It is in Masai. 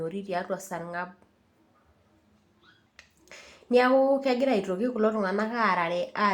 tiatua esarngab. Niaku kegira aitoki kulo tunganak aarare